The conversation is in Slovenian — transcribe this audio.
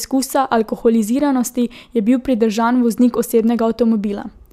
preizkusa alkoholiziranosti je bil pridržan voznik osebnega avtomobila.